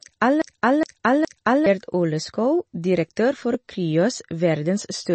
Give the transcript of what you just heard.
inkludert Ole Schou, direktør for Cryos, verdens